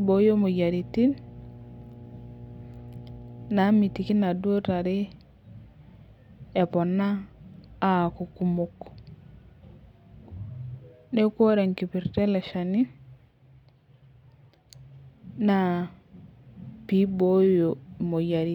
kibooyo moyiaritin namitiki naduo tare eponaa aku kumok , neku ore enkipirta eleshani naa piooyo moyiaritin